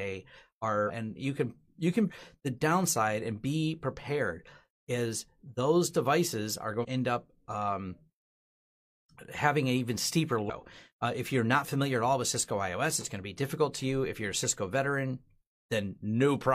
are and you can you can The downside and be prepared is those devices are end up um, having an even steeper Cisco. Uh, if you're not familiar at all with Cisco iOS, it's going to be difficult to you. If you're a Cisco veteran, then no